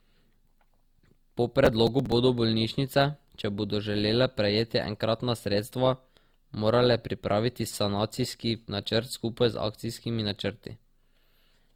Po predlogu bodo bolnišnice, če bodo želele prejeti enkratna sredstva, morale pripraviti sanacijski načrt skupaj z akcijskimi načrti.